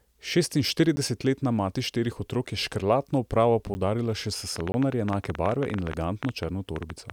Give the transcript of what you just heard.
Šestinštiridesetletna mati štirih otrok je škrlatno opravo poudarila še s salonarji enake barve in elegantno črno torbico.